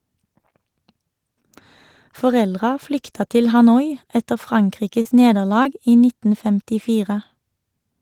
Foreldra flykta til Hanoi etter Frankrikes nederlag i 1954.